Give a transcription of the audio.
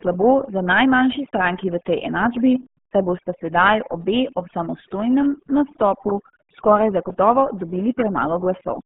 slabo za najmanjši stranki v tej enačbi, saj bosta sedaj obe ob samostojnem nastopu skoraj zagotovo dobili premalo glasov.